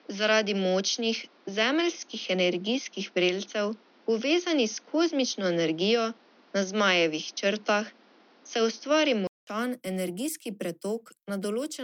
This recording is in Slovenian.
Zaradi močnih zemeljskih energijskih vrelcev, povezanih s kozmično energijo, na zmajevih črtah, se ustvari močan energijski pretok na določenem